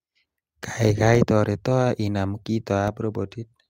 Kaikai toreto inam kitoab robotit